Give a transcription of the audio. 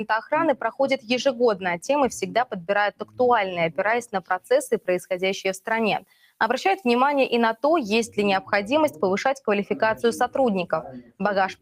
охраны проходят ежегодно. А темы всегда подбирают актуальные, опираясь на процессы, происходящие в стране. Обращают внимание и на то, есть ли необходимость повышать квалификацию сотрудников. Багаж